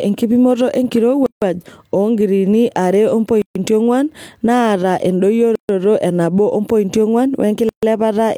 enkipimoto enkirowuaj oonngiriini are ompointi ong'wan naata endoyioroto e nabo ompoiti ongwan wenkilepata